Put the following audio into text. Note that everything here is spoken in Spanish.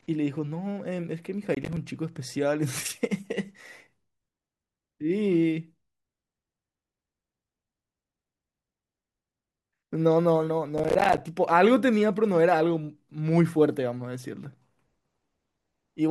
y le dijo, no, em, es que Mijail es un chico especial. Sí. No, no, no, no era tipo, algo tenía, pero no era algo muy fuerte, vamos a decirle. ¿Y